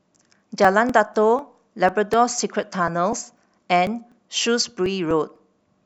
Jalan Datoh Labrador Secret Tunnels and Shrewsbury Road